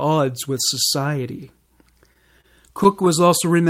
odds with society. Cooke was also